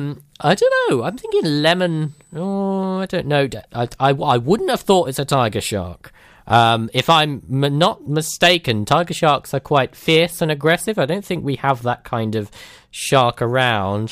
I don't know. I'm thinking lemon Oh, I don't know. I, I, I wouldn't have thought it's a tiger shark. Um, if I'm m- not mistaken, tiger sharks are quite fierce and aggressive. I don't think we have that kind of shark around.